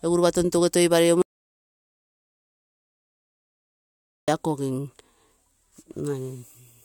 Egu ropa tontogue toiparei lomunno la kogim.